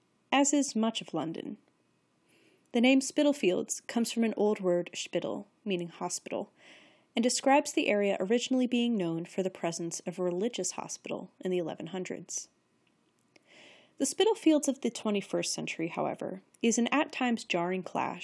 as is much of London. The name Spitalfields comes from an old word, spittel, meaning hospital, and describes the area originally being known for the presence of a religious hospital in the 1100s. The Spitalfields of the 21st century, however, is an at times jarring clash